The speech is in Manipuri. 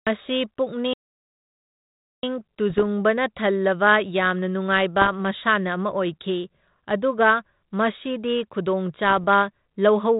ꯃꯁꯤ ꯄꯨꯛꯅꯤꯡ ꯇꯨꯖꯨꯡꯕꯅ ꯊꯜꯂꯕ ꯌꯥꯝꯅ ꯅꯨꯉꯥꯏꯕ ꯃꯁꯥꯟꯅ ꯑꯃ ꯑꯣꯏꯈꯤ ꯑꯗꯨꯒ ꯃꯁꯤꯗꯤ ꯈꯨꯗꯣꯡꯆꯥꯕ